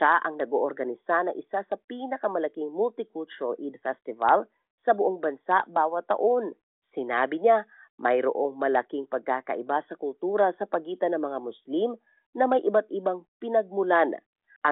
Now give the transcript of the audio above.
ang nag-oorganisa ng isa sa pinakamalaking multicultural Eid Festival sa buong bansa bawat taon. Sinabi niya, mayroong malaking pagkakaiba sa kultura sa pagitan ng mga Muslim na may iba't ibang pinagmulan. Ang